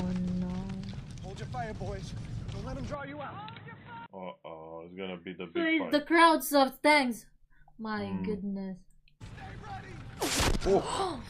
no. Hold your fire, boys. Don't let them draw you out. Uh oh, it's gonna be the so big it's fight. the crowds of tanks. My mm. goodness. Stay ready. Oh